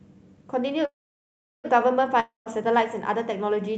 continued government funding satellites and other technology